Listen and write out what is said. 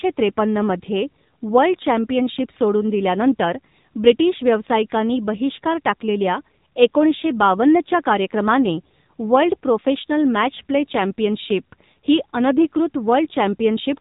त्रेपन्नमध्ये world championship सोडून दिल्यानंतर, British व्यावसायिकांनी बहिष्कार टाकलेल्या एकोणीसशे बावन्नच्या कार्यक्रमाने, world professional match play championship ही अनधिकृत वर्ल्ड चॅम्पियनशिप